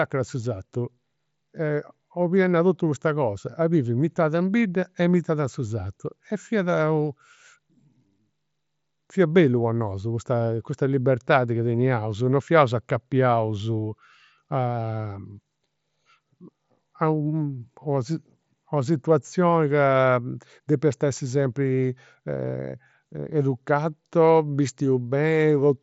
lacana 'e su sartu, 'oliat nai totu custa cosa, a bivi mitadi in bidda e mitadi a su sartu. E fiat unu fiat bellu po nosu custa libertadi chi teniaus, non fiaus acapiaus a a una situazioni a ca depiast essi sempri educato, bistiu beni, totu